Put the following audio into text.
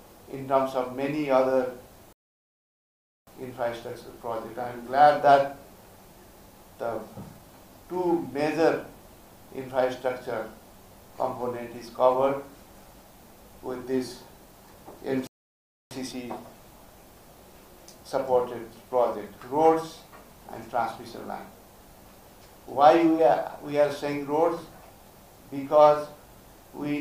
in terms of many other infrastructure projects. I'm glad that the two major infrastructure component is covered with this MCC supported project, roads and transmission line. Why we are, we are saying roads? Because we